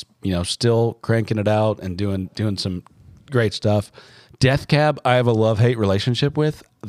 you know still cranking it out and doing doing some great stuff. Death Cab, I have a love hate relationship with.